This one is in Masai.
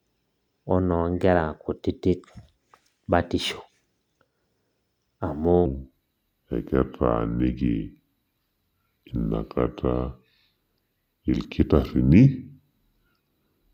onoonkera kutitik batisho. Amu eketaaniki inakata irkitaarrini,